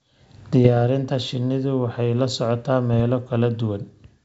Diyaarinta shinnidu waxay la socotaa meelo kala duwan.